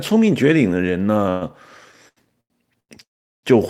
聪明绝顶的人呢，就会